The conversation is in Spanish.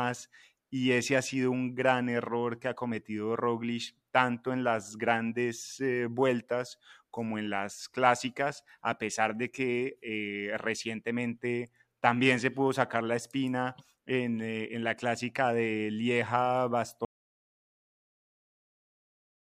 más y ese ha sido un gran error que ha cometido Roglic tanto en las grandes eh, vueltas como en las clásicas, a pesar de que eh, recientemente también se pudo sacar la espina en, eh, la clásica de Lieja, Bastoña,